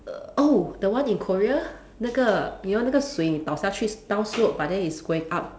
err oh the one in Korea 那个 you know 那个水你倒下去 down slope but then it's going up